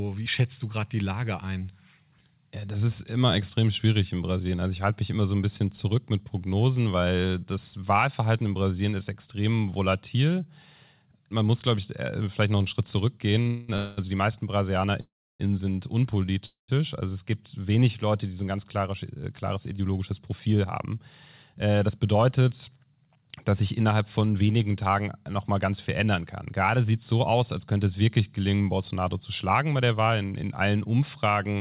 wie schätzt du gerade die Lage ein? Ja, das ist immer extrem schwierig in Brasilien. Also ich halte mich immer so ein bisschen zurück mit Prognosen, weil das Wahlverhalten in Brasilien ist extrem volatil. Man muss, glaube ich, äh, vielleicht noch einen Schritt zurückgehen. Also die meisten BrasilianerInnen sind unpolitisch. Also es gibt wenig Leute, die so ein ganz klares, äh, klares ideologisches Profil haben. Äh, das bedeutet, dass sich innerhalb von wenigen Tagen nochmal ganz viel ändern kann. Gerade sieht es so aus, als könnte es wirklich gelingen, Bolsonaro zu schlagen bei der Wahl. In, in allen Umfragen